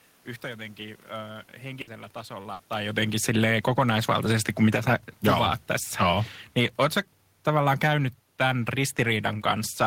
yhtä jotenkin ö, henkisellä tasolla tai jotenkin sille kokonaisvaltaisesti kuin mitä sä kuvaat Joo. tässä. Joo. Niin ootko tavallaan käynyt tämän ristiriidan kanssa